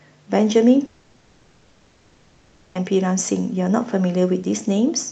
Benjamin Pritam Singh YOU Are not familiar with These Names